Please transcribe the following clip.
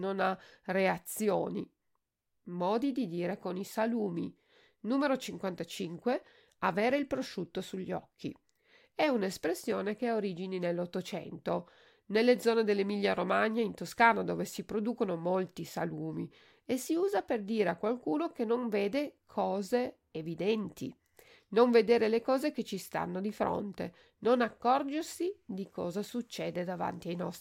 non ha reazioni. Modi di dire con i salumi. Numero 55. Avere il prosciutto sugli occhi. È un'espressione che ha origini nell'Ottocento, nelle zone dell'Emilia-Romagna, in Toscana, dove si producono molti salumi, e si usa per dire a qualcuno che non vede cose evidenti non vedere le cose che ci stanno di fronte, non accorgersi di cosa succede davanti ai nostri